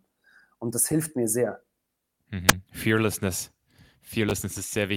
Und das hilft mir sehr. Mhm. Fearlessness. Fearlessness ist sehr